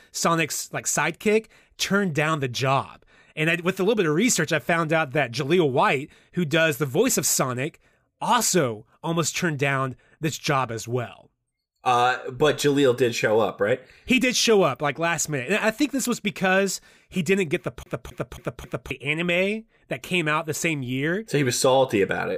Sonic's like sidekick, turned down the job. And I, with a little bit of research, I found out that Jaleel White, who does the voice of Sonic, also almost turned down this job as well. Uh, but Jaleel did show up, right? He did show up like last minute. And I think this was because he didn't get the part the anime that came out the same year. So he was salty about